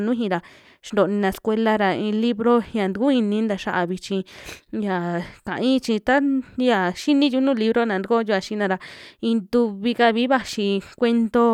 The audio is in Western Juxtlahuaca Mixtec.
nujui ra xintonina sucuela ra i'i libro, ya tukuu ini xaa vichi yaa kai chi ta ya xini nuu libro'na takoyoa xiina ra i'in tuvi kavi vaxi cuento